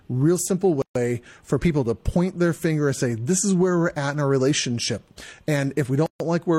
real simple way for people to point their finger and say, this is where we're at in our relationship. And if we don't like where